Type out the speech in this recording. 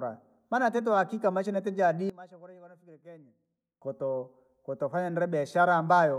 kura, maana yatite wakika maisha natijadili maisha kuli konafikire kenya. Koto, kotofanya ndire biashara ambayo,